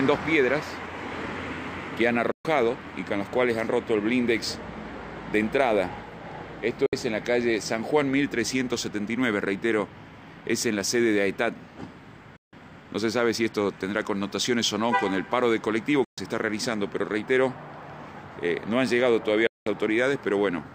dos piedras que han arrojado y con las cuales han roto el blindex de entrada. Esto es en la calle San Juan 1379, reitero, es en la sede de AETAT. No se sabe si esto tendrá connotaciones o no con el paro de colectivo se está realizando, pero reitero, eh, no han llegado todavía autoridades, pero bueno,